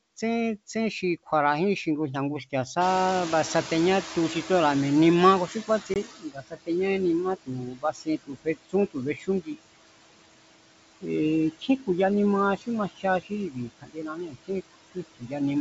tsén xi kju̱a̱ra̱jín xi ngujña̱ nguski̱a̱ sá sateñá tu xi tsúra̱ mi̱e̱ nimá xi kúátsieé, ngaa̱ sateñájín nima nga tu ba̱sien tu̱ fetsún tu̱ fexúngi, ee nkjín jku̱ya nima xí majcha xí i̱bi̱ kja̱ndienanée̱, nkjínjku̱ya nima